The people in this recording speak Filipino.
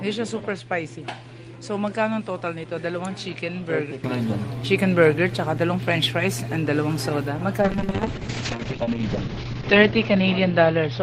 Hindi siya super spicy. So magkano ang total nito? Dalawang chicken burger. Chicken burger, tsaka dalawang french fries, and dalawang soda. Magkano lahat? 30 Canadian. 30 Canadian dollars. So